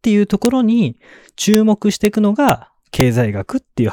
いうところに注目していくのが経済学っていう